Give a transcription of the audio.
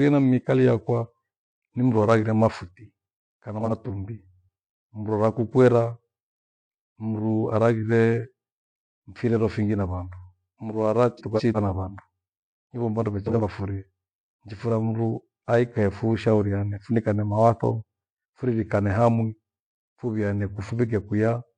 na miikalie yakwa ni mndu araghire mafuti kana matumbi. Mndu arakukwera, mndu araghiree mfirero fingi na vandu. Mndu arachi tuka na vandu ivo mbo ndema chamba furie. Njifura mndu aikae fushauriane funikane mawatho furirikane hamwi fuviane kufugika kuya,